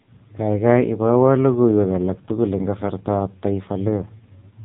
Kaikai ibowo logoiwek alatugul eng kasartaab Taifa Leo